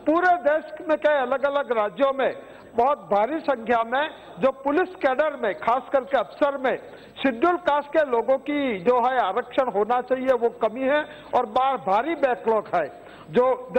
पूरे देश में कई अलग अलग राज्यों में बहुत भारी संख्या में जो पुलिस कैडर में खास करके अफसर में शेड्यूल कास्ट के लोगों की जो है आरक्षण होना चाहिए वो कमी है और भारी बैकलॉग है जो